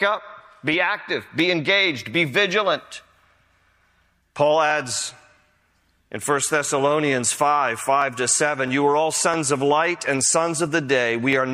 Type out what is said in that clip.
up. Be active. Be engaged. Be vigilant. Paul adds in 1 Thessalonians 5, 5 to 7, you are all sons of light and sons of the day. We are